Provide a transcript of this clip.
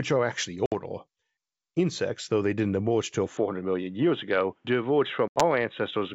are actually older. Insects, though they didn't emerge till 400 million years ago, diverged from our ancestors a